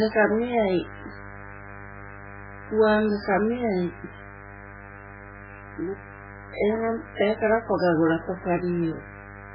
meai, tuwangaka meai